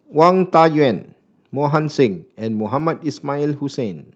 Wang Dayuan Mohan Singh and Mohamed Ismail Hussain